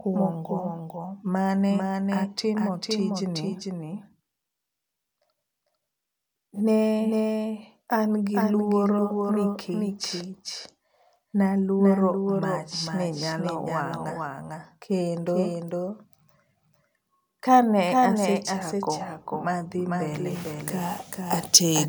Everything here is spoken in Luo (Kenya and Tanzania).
mokuongo mane atimo tijni, ne an gi luoro nikech naluoro mach ni nyalo wang'a, kendo kane asechako madhi mbele ka